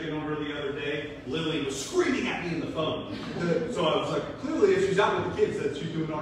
in on her the other day, Lily was screaming at me in the phone. so I was like, clearly if she's out with the kids, that she's doing all